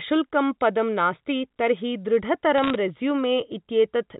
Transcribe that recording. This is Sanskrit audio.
सशुल्कं पदं नास्ति तर्हि दृढतरं रेज़्यूमे इत्येतत्